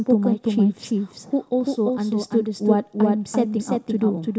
spoken to my chiefs who also understood what I'm setting out to